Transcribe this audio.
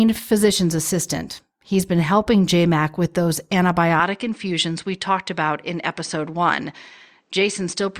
physician's assistant. He's been helping JMac with those antibiotic infusions we talked about in episode one. Jason's still